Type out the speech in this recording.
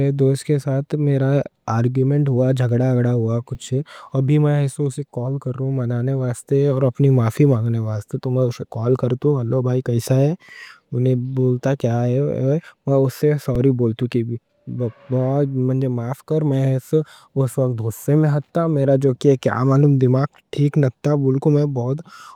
دوست کے ساتھ میرا آرگیمنٹ ہوا، جھگڑا وگڑا ہوا کچھ ہے، ابھی میں اسے، اسے کال کر رہا ہوں، منانے واسطے اور اپنی معافی مانگنے واسطے۔ تو میں اسے کال کرتو: ہلو بھائی، کیسا ہے؟ میں اسے سوری بولتو: مان جا، معاف کر۔ میں اس وقت غصّے میں تھا، میرا جو کیا، معلوم دماغ ٹھیک نہ تھا؛ میں بہت